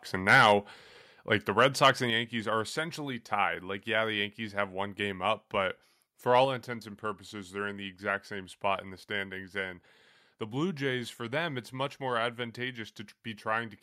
and now like the Red Sox and Yankees are essentially tied. Like yeah, the Yankees have one game up, but for all intents and purposes, they're in the exact same spot in the standings and the Blue Jays, for them, it's much more advantageous to be trying to